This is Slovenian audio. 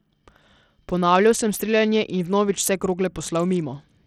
Ponavljal sem streljanje in vnovič vse krogle poslal mimo.